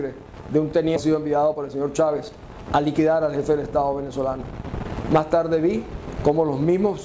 de un teniente sido enviado por el señor Chávez a liquidar al jefe del Estado venezolano. Más tarde vi cómo los mismos